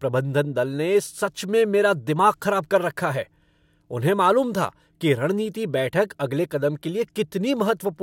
प्रबंधन दल ने सच में मेरा दिमाग ख़राब कर रखा है। उन्हें मालूम था कि रणनीति बैठक अगले कदम के लिए कितनी महत्वपूर्ण